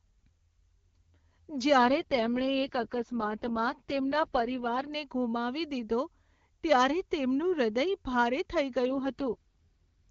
જ્યારે તેમણે એક અકસ્માતમાં તેમના પરિવારને ગુમાવી દીધો ત્યારે તેમનું હૃદય ભારે થઈ ગયું હતું.